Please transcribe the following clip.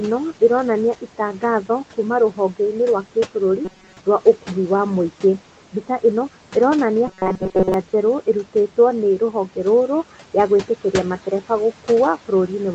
ĩno ĩronania itangatho kuma rũhonge-inĩ rwa kĩbũrũri rwa ũkui wa mũingĩ. Mbica ĩno ĩronania kandi ĩrĩa njerũ ĩrutĩtwo nĩ rũhonge rũrũ ya gwĩtĩkĩria matereba gũkua bũrũri-inĩ